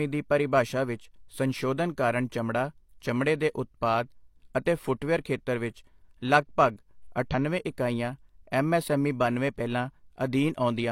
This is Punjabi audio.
ਦੀ ਪਰੀਭਾਸ਼ਾ ਵਿਚ ਸੰਸ਼ੋਧਨ ਕਾਰਣ ਚਮੜਾ, ਚਮੜੇ ਦੇ ਉਤਪਾਦ ਅਤੇ ਫੁੱਟਵੀਅਰ ਖੇਤਰ ਵਿਚ ਲਗਪਗ ਅਠਾਨਵੇਂ ਇਕਾਈਆਂ ਐਮਐਸਐਮਈ ਬਨਵੇਂ ਪਹਿਲਾਂ ਅਧੀਨ ਆਉਂਦੀਆਂ